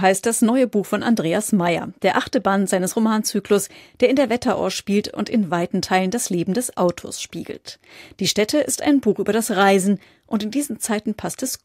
heißt das neue Buch von Andreas Meyer, der achte Band seines Romanzyklus, der in der Wetterau spielt und in weiten Teilen das Leben des Autors spiegelt. Die Städte ist ein Buch über das Reisen, und in diesen Zeiten passt es